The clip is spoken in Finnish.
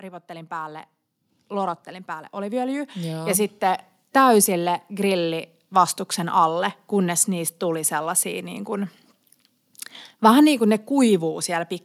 rivottelin päälle, lorottelin päälle oliviöljyä ja sitten täysille grilli vastuksen alle, kunnes niistä tuli sellaisia niin kuin, vähän niin kuin ne kuivuu siellä